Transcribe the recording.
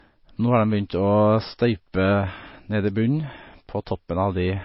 Nå har dem begynt å støype nedi bunn, på toppen av de